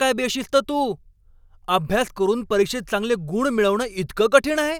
काय बेशिस्त तू? अभ्यास करून परीक्षेत चांगले गुण मिळवणं इतकं कठीण आहे?